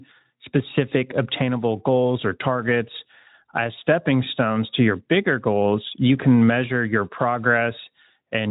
specific obtainable goals or targets as stepping stones to your bigger goals, you can measure your progress and